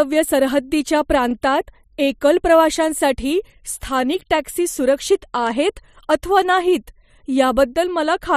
सरहद्दीच्या प्रांतात एकल प्रवाश्यांसाठी स्थानिक टॅक्सी सुरक्षित आहेत अथवा नाहीत याबद्दल मला